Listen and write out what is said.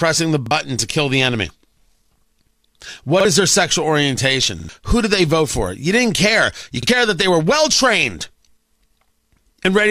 pressing the button to kill the enemy? What is their sexual orientation? Who do they vote for? You didn't care. You care that they were well trained and ready